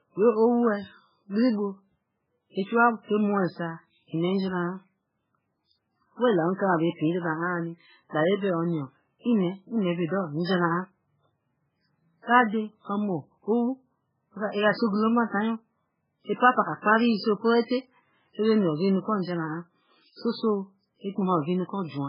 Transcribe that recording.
Re owe ogberegbo teh mor asai nne gerarah nkara impee dora. La abe oni nne bodo nne gerarah kra kra mor owo sai ogoloma ntayo papa ka kpari ate anuko ngenara so so e kpeme ojine kor nuan